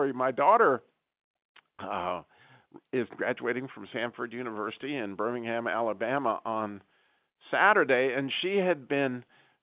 My daughter uh, is graduating from Samford University in Birmingham, Alabama on Saturday. And she had been